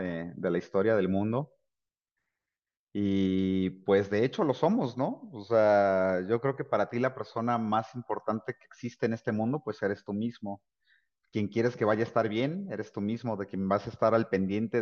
De, de la historia del mundo. Y pues de hecho lo somos, ¿no? O sea, yo creo que para ti la persona más importante que existe en este mundo, pues eres tú mismo. Quien quieres que vaya a estar bien, eres tú mismo. De quien vas a estar al pendiente